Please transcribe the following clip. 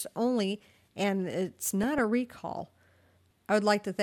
only, and it's not a recall. I would like to